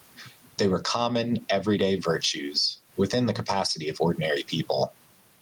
They were common, everyday virtues, within the capacity of ordinary people.